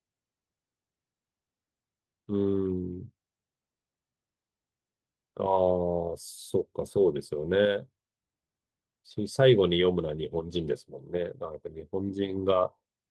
うん。ああ、そっか、そうですよね。し、最後に読むのは日本人ですもんね。だからやっぱ日本人が